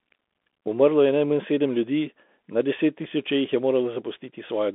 Umrlo je najmanj sedem ljudi, na deset tisoče jih je moralo zapustiti svoje